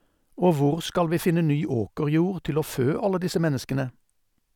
Og hvor skal vi finne ny åkerjord til å fø alle disse menneskene?